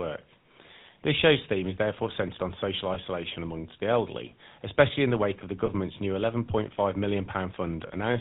work. This show's theme is therefore centred on social isolation amongst the elderly, especially in the wake of the government's new £11.5 million fund announced